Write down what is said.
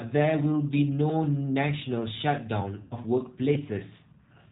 there will be no national shutdown of workplaces